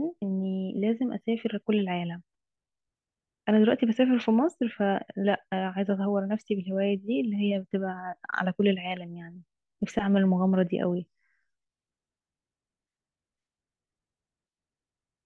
إني لازم أسافر كل العالم أنا دلوقتي بسافر في مصر فلا آه، عايزة أطور نفسي بالهواية دي اللي هي بتبقى على كل العالم يعني نفسي أعمل المغامرة دي أوي